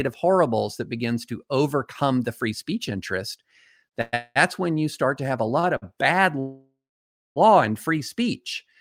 of horribles that begins to overcome the free speech interest, that's when you start to have a lot of bad law and free speech